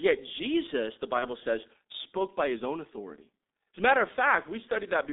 yet Jesus, the Bible says, spoke by his own authority. As a matter of fact, we studied that